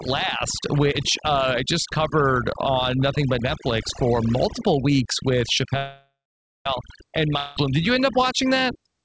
Outlast, which uh, I just covered on Nothing But Netflix for multiple weeks with Chappelle and Mike Bloom. Did you end up watching that?